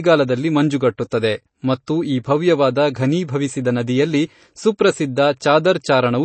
ಚಳಿಗಾಲದಲ್ಲಿ ಮಂಜುಗಟ್ಟುತ್ತದೆ ಮತ್ತು ಈ ಭವ್ಯವಾದ ಘನೀಭವಿಸಿದ ನದಿಯಲ್ಲಿ ಸುಪ್ರಸಿದ್ಧ ಚಾದರ್ ಚಾರಣವು